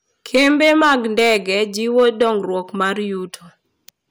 Kembe mag ndege jiwo dongruok mar yuto.